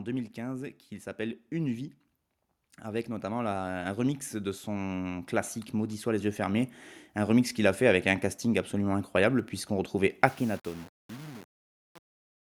2015 qui s'appelle Une vie avec notamment un remix de son classique Maudit soit les yeux fermés, un remix qu'il a fait avec un casting absolument incroyable puisqu'on retrouvait Akhenaton, Lino, Soprano,